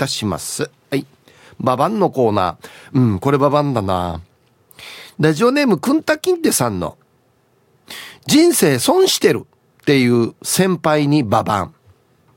しますはいババンのコーナーうんこれババンだなラジオネームくんたきんてさんの「人生損してる」っていう先輩にババン